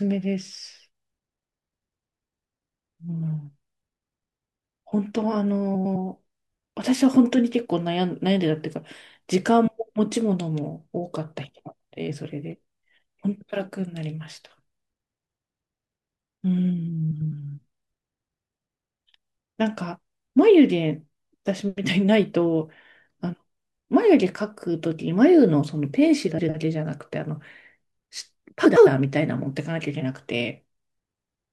めです。うん。本当はあのー私は本当に結構悩ん、悩んでたっていうか、時間も持ち物も多かった人なので、それで、本当楽になりました。うん。なんか、眉毛、私みたいにないと、あの眉毛描くときに、眉のそのペンシルだけじゃなくて、あの、パウダーみたいなの持ってかなきゃいけなくて、